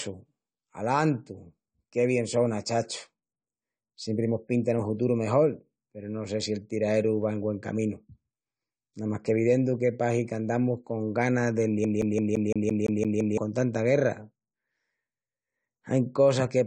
alantu! Qué bien sona, chacho! Siempri mos pintan un huturu mejol peru no sé si el tiraeru va en güen caminu, namás que videndu que pahi qu'andamus con ganas de lial-mus con tanta guerra. Ain cosas que